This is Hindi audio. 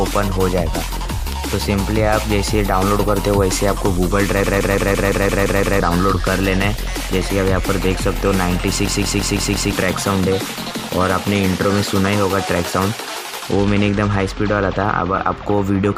ओपन हो जाएगा तो सिंपली आप जैसे डाउनलोड करते हो वैसे आपको गूगल ड्राइव डाउनलोड कर लेना है जैसे कि आप यहाँ पर देख सकते हो 96 सिक्स ट्रैक साउंड है और आपने इंट्रो में सुना ही होगा ट्रैक साउंड वो मैंने एकदम हाई स्पीड वाला था अब आपको वीडियो